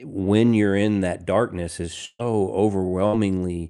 when you're in that darkness is so overwhelmingly